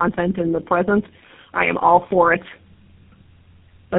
content in the present, I am all for it.